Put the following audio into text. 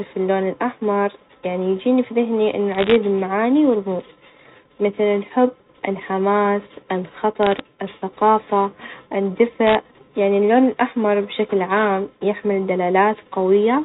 في اللون الأحمر يعني يجيني في ذهني إن العديد من المعاني، والرموز مثل: الحب، الحماس، الخطر، الثقافة، الدفء، يعني اللون الأحمر بشكل عام يحمل دلالات قوية،